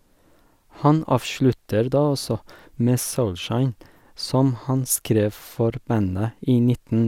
Han avslutter da også med "Soulshine", som han skrev for bandet i